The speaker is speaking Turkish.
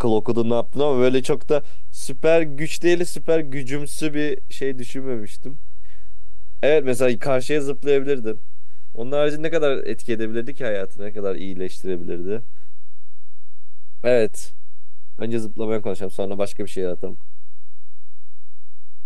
okudun ne yaptın ama böyle çok da süper güç değil süper gücümsü bir şey düşünmemiştim. Evet mesela karşıya zıplayabilirdin. Onun harici ne kadar etki edebilirdi ki hayatını, ne kadar iyileştirebilirdi. Evet. Önce zıplamaya konuşalım sonra başka bir şey yaratalım.